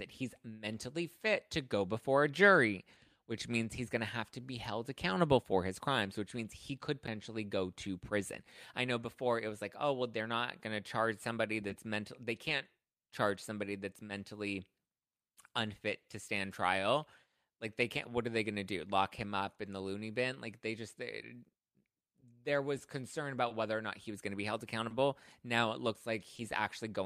that he's mentally fit to go before a jury, which means he's going to have to be held accountable for his crimes, which means he could potentially go to prison. I know before it was like, oh, well, they're not going to charge somebody that's mental, they can't charge somebody that's mentally unfit to stand trial. Like, they can't, what are they going to do? Lock him up in the loony bin? Like, they just, they, there was concern about whether or not he was going to be held accountable. Now it looks like he's actually going